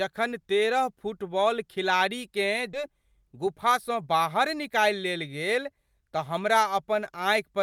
जखन तेरह फुटबॉल खिलाड़ीकेँ गुफासँ बाहर निकालि लेल गेल तऽ हमरा अपन आँखि पर